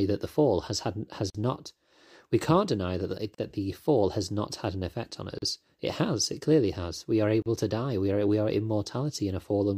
that the fall has, had, has not, we can't deny that, the, that the fall has not had an effect on us. It has, it clearly has. We are able to die, we are, we are immortality in a fallen